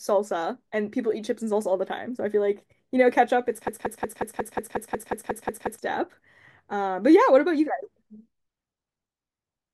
salsa and people eat chips and salsa all the time. So I feel like, you know, ketchup, it's kind step. Uh, but yeah, what about you guys?